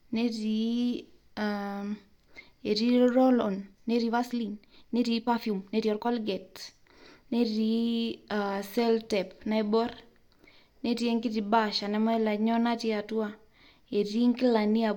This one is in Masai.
etii irolon netii pasilin netii perfume netii olgolget, netii seltep naibuarr ,netii enkiti baasha namayolo ajo nyoo natii atua, etii enkilani